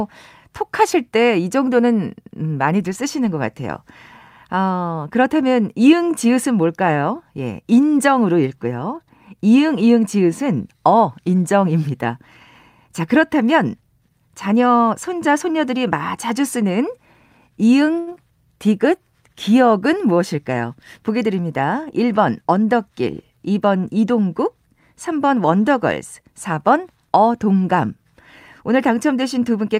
톡 하실 때 이 정도는 음, 많이들 쓰시는 것 같아요. 어, 그렇다면 이응 지읒은 뭘까요? 예, 인정으로 읽고요. 이응 이응 지읒은 어 인정입니다. 자, 그렇다면 자녀, 손자, 손녀들이 마 자주 쓰는 이응 디귿 기억은 무엇일까요? 보기 드립니다. 1번 언덕길, 2번 이동국, 3번 원더걸스, 4번 어동감. 오늘 당첨되신 두 분께